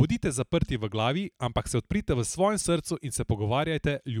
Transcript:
bodite zaprti v glavi, ampak se odprite v svojem srcu in se pogovarjajte